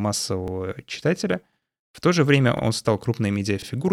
массового читателя. В то же время он стал крупной медиафигурой